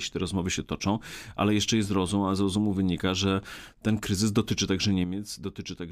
jeśli te rozmowy się toczą, ale jeszcze jest zrozum, a z rozumu wynika, że ten kryzys dotyczy także Niemiec, dotyczy